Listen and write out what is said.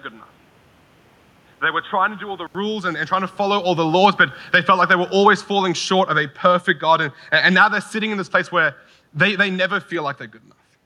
good enough. They were trying to do all the rules and, and trying to follow all the laws, but they felt like they were always falling short of a perfect God. And, and now they're sitting in this place where they, they never feel like they're good enough.